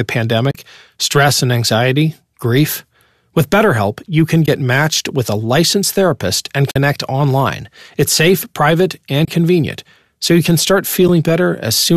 the pandemic, stress and anxiety, grief. With BetterHelp, you can get matched with a licensed therapist and connect online. It's safe, private, and convenient, so you can start feeling better as soon